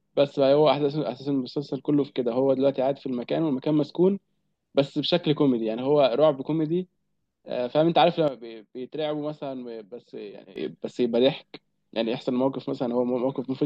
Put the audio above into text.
بقى هو احداث اساس المسلسل كله في كده هو دلوقتي قاعد في المكان والمكان مسكون بس بشكل كوميدي يعني هو رعب كوميدي آه، فاهم انت عارف لما بي- بيترعبوا مثلا بس يعني بس يبقى ضحك يعني يحصل موقف مثلا هو مو- موقف المفروض